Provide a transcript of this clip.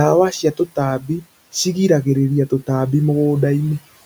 Ndawa cia tũtambi cigiragĩrĩria tũtambi mũgundainĩ.